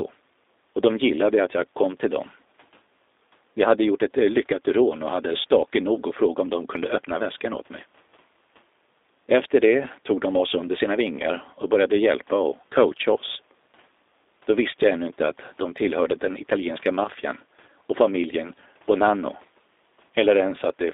och de gillade att jag kom till dem. Jag hade gjort ett eh, lyckat rån och hade stake nog att fråga om de kunde öppna väskan åt mig. Efter det tog de oss under sina vingar och började hjälpa och coacha oss. Då visste jag ännu inte att de tillhörde den italienska maffian och familjen Bonanno, eller ens att det